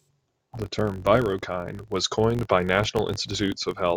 The term "virokine" was coined by National Institutes of Health